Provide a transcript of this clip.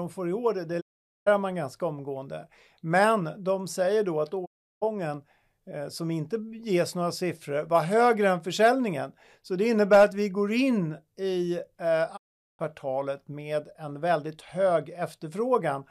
de får i år, det man ganska omgående. Men de säger då att orderingången Eh, som inte ges några siffror var högre än försäljningen. Så det innebär att vi går in i eh, kvartalet med en väldigt hög efterfrågan